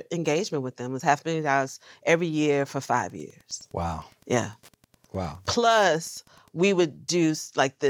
engagement with them. It was half a million dollars every year for five years. Wow. Yeah. Wow. Plus, we would do like